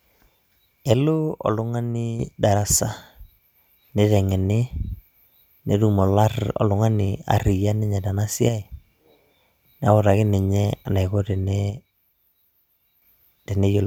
Kelo oltung'ani darasa niteng'eni netum oltung'ani arriyia ninye tenasiaai neutaki ninye eniko teneyiolou